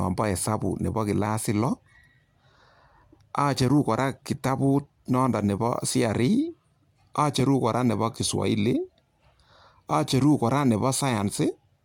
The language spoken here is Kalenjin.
nonbo hesabuk nonbo kilasit lo acheru kora kitabut nondon nebo CRE, acheru kora nebo Kiswahili, acheru kora nebo Science,